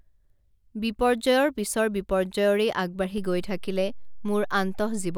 বিপৰ্যয়ৰ পিছৰ বিপৰ্যয়ৰেই আগবাঢ়ি গৈ থাকিলে মোৰ অন্তঃজীৱন